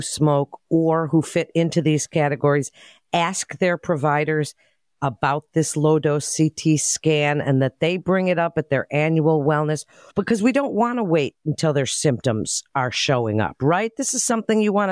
smoke or who fit into these categories ask their providers about this low dose CT scan and that they bring it up at their annual wellness because we don't want to wait until their symptoms are showing up, right? This is something you want